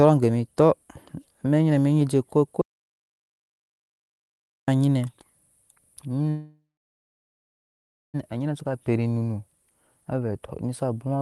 tɔ mɛk nyine minyi je ko kodnɛɛ amma yine saka pet innunu wa vɛɛ ni sa bwoma